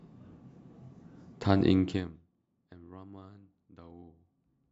Tan Ean Kiam and Raman Daud